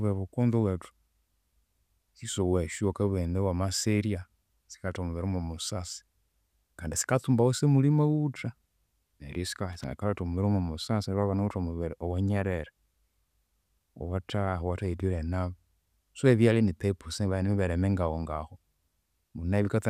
mwebukonzo ewethu. Esisogho esyu bakabugha indi wamasirya, sikaletha omwamubiri mwomusasi kandi sikatsumbawa isimuli maghutha, neryo isyo sika sikaletha omwamubiri momusasi neru iwabana ighunawithe omubiri owanyirire, owatha owathayithwire nabi. So ebyalya ni type si- nimibere mingahungahu, mune ebikatsandaya